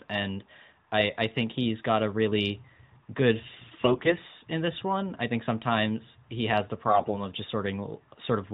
And I I think he's got a really good focus in this one. I think sometimes he has the problem of just sorting sort of